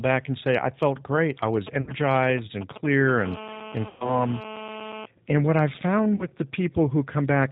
back and say, I felt great. I was energized and clear and, and calm. And what I've found with the people who come back